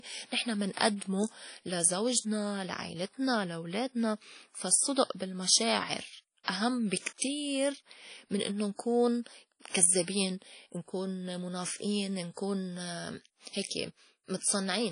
نحن منئدمو لزوجنا، لا عيلتنا، لا ولادنا. فالصّدُئ بالمشاعر أهم بي كتير من إنّو نكون كزّابين، نكون مُنافئين، نكون هيكة متصنعين.